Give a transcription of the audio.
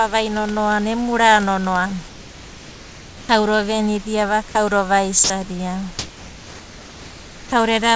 vavai nonoa, emu ra nonoa kauda ovenidiava, kauda ova isadia va. Kauda eda